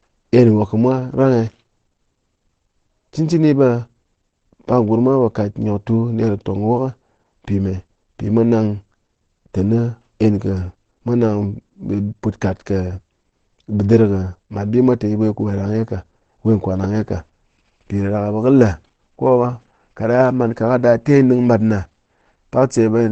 en nwok mwa rang eh cɨn cɨni ɓe pak gurm mwa po kat nyoktu ner kɨ tong wok, mpime mpi mwa nang ténɨ en kɨ mwa nang put kat kɨ ɓéɗɨr kɨ mat bi mwa we kwang ɗang eh ka, mpiɗáɗaka ɓe kɨ le ko kaɗa man ka ko gha dɨm gha te nɨng mát ne pakche ɓe